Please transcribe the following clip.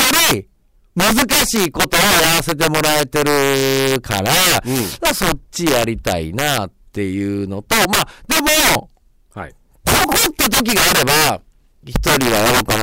より難しいことをやらせてもらえてるからうん、らそっちやりたいなっていうのとまあでも、はい、ここって時があれば。一人はやろうか